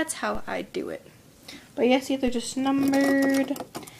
that's how I do it. But yes, see, they're just numbered.